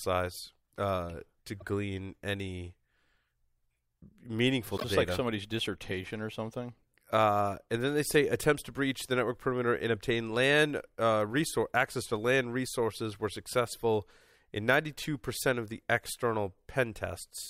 size uh, to glean any meaningful it's just data. like somebody's dissertation or something. Uh, and then they say attempts to breach the network perimeter and obtain land uh, resource access to land resources were successful in 92% of the external pen tests,